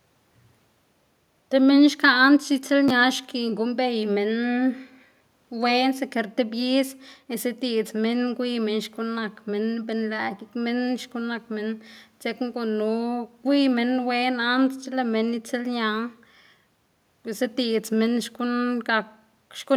ti minn xka ansc̲h̲e itsiꞌlña xkiꞌn guꞌnnbey minn wen siker tib is isediꞌdz minn, gwiy minn xkuꞌn nak minn be nlëꞌ gik minn xkuꞌn nak minn dzekna gunu gwiy minn wen antsc̲h̲e lëꞌ minn itsiꞌlña, isediꞌdz minn xkuꞌn gak, xkuꞌn